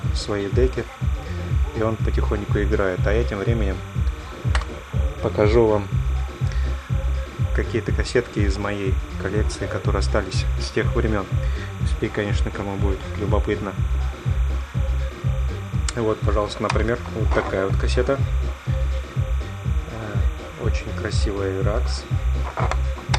свои деки, и он потихоньку играет. А этим временем покажу вам какие-то кассетки из моей коллекции, которые остались с тех времен. Если, конечно, кому будет любопытно. Вот, пожалуйста, например, вот такая вот кассета. Э, очень красивая Иракс.